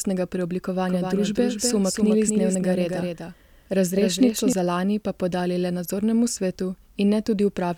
preoblikovanja družbe so umaknili z dnevnega reda, razrešnico za lani pa podali le nadzornemu svetu in ne tudi upravi